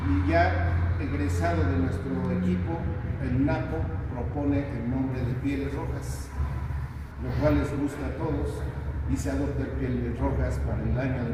y ya egresado de nuestro equipo, el NAPO propone el nombre de Pieles Rojas lo cual les gusta a todos, y se adopta el piel de rojas para el año de